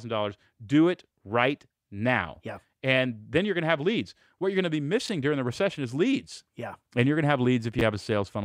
dollars. Do it right now. Yeah. And then you're going to have leads. What you're going to be missing during the recession is leads. Yeah. And you're going to have leads if you have a sales funnel.